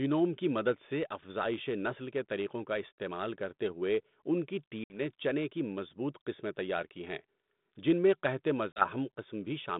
genome کی مدد سے افزائش نسل کے طریقوں کا استعمال کرتے ہوئے ان کی ٹیم نے چنے کی مضبوط قسمیں تیار کی ہیں، جن میں قحط مزاحم قسم بھی شامل